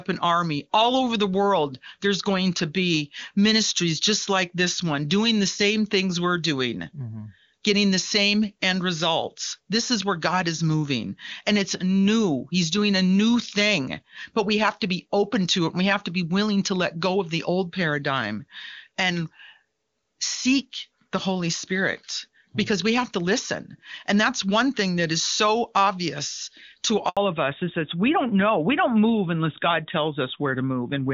up an army all over the world. There's going to be ministries just like this one doing the same things we're doing. Mm-hmm. Getting the same end results. This is where God is moving and it's new. He's doing a new thing, but we have to be open to it. we have to be willing to let go of the old paradigm and seek the Holy Spirit Mm-hmm. because we have to listen. And that's one thing that is so obvious to all of us is that we don't know. We don't move unless God tells us where to move and